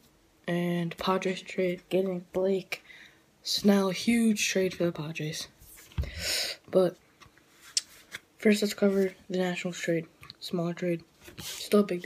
and Padres trade getting Blake Snell, huge trade for the Padres. But first, let's cover the Nationals trade, smaller trade, still a big